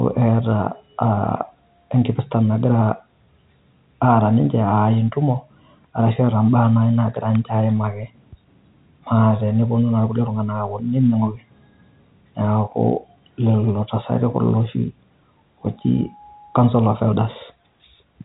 eeta enkipirta nagira aata ninche aa entumo. Arashu eeta baa naaji naagira ninche aimaki. Naa teneponu naaji ilkulie tung`anak aaponu ainining`oki neaku lelo tasati kulo ooji council of elders.